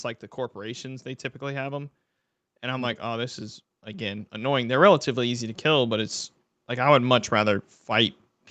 like the corporations, they typically have them, and I'm like, oh, this is again annoying. They're relatively easy to kill, but it's like I would much rather fight